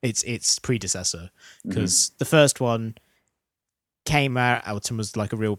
its its predecessor, because mm-hmm. the first one came out and was like a real